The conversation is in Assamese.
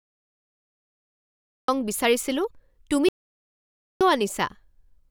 ৰং বিচাৰিছিলোঁ? তুমি কিয় আনিছা?